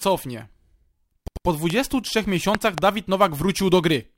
cofnie. Po 23 miesiącach Dawid Nowak wrócił do gry.